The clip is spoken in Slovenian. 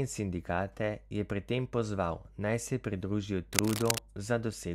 in sindikate je pri tem pozval, naj se pridružijo trudu za dosego